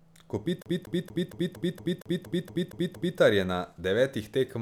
Kopitar je na devetih tekmah